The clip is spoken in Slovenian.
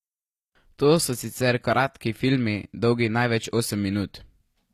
To so sicer kratki filmi, dolgi največ osem minut.